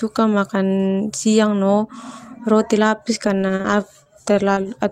suka makan siang no roti lapis karna au